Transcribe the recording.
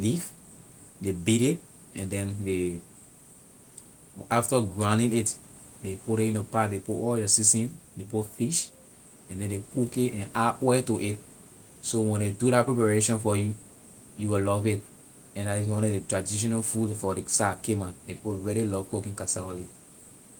leaf ley beat it and then ley after grounding it ley put in the pot ley put all the season ley put fish and then ley cook it and add oil to it so when they do la preparation for you, you will love it and that is one of the traditinal food for this side cape mount ley people really love cooking cassava leaf.